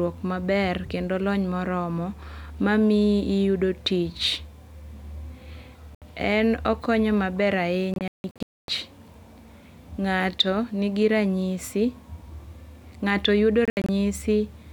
maber kendo lony moromo mamiyo iyudo tich. En okonyo maber ahinya nikech ng'ato nigiranyisi, ng'ato yudo ranyisi